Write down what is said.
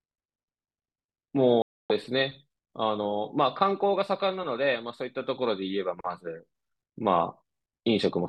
もですね。あの、まあ、観光が盛んなので、まあ、そういったところで言えば、まず、まあ、飲食も